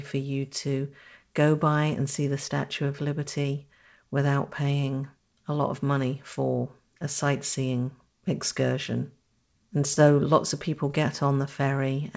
for you to go by and see the Statue of Liberty without paying a lot of money for a sightseeing excursion. And so lots of people get on the ferry